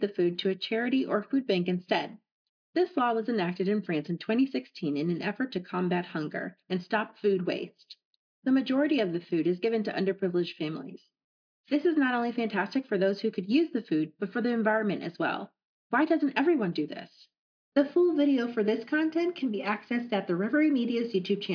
the food to a charity or food bank instead. This law was enacted in France in 2016 in an effort to combat hunger and stop food waste. The majority of the food is given to underprivileged families. This is not only fantastic for those who could use the food, but for the environment as well. Why doesn't everyone do this? The full video for this content can be accessed at the Reverie Media's YouTube